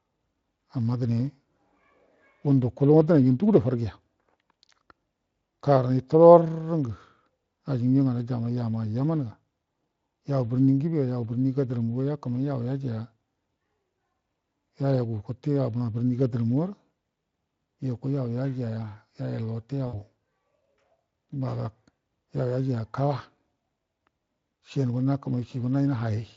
amma dənayi ngundu kuluwa dənaiyu ndugudo fargəya kagəranai tubrrungu ajingə migau nganai jammai yama'a yamanga yau buni nguniya ga yau burni gadiram ga ya kəmai yau yayogu wute yaubu rui gadiram marə yakoi yau ya'ajaiya yoyu ga wute yau ubaga yau yajaiya ka'a shiyango nakənai shigo najina hayeyi